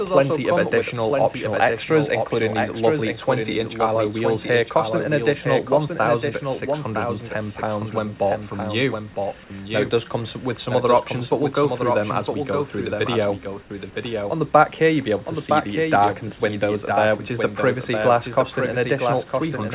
does also come with plenty of additional optional extras, including these lovely 20-inch alloy wheels here, costing an additional £1,610 when bought from new. Now it does come with some other options, but we'll go through them as we go through the video. On the back here, you'll be able to see the darkened windows there, which is the privacy glass costing an additional